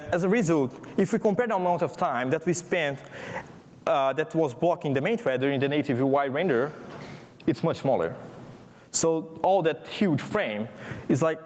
as a result, if we compare the amount of time that we spent uh, that was blocking the main thread during the native UI render, it's much smaller. So all that huge frame is like